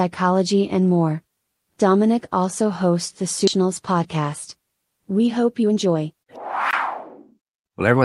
psychology, and more. Dominic also hosts the Super Professionals podcast. We hope you enjoy. Well, everyone,